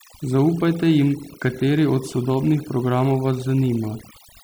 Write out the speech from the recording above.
Zaupajte jim kateri od sodobnih programov vas zanima.